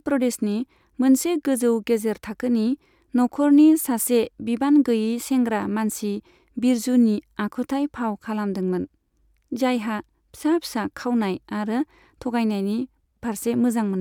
प्रदेशनि मोनसे गोजौ गेजेरथाखोनि नखरनि सासे बिबान गैयै सेंग्रा मानसि बिरजुनि आखुथाय फाव खालामदोंमोन, जायहा फिसा फिसा खावनाय आरो थगायनायनि फारसे मोजां